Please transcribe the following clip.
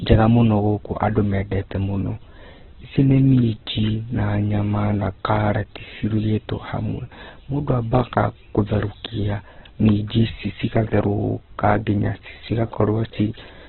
njega mũno gũkũ andũ mendete mũno. Ici nĩ minji na nyama na karati cirugĩtwo hamwe. Mũndũ ambaga gũtherũkia minji ici cigatherũũka nginya cigakorwo ci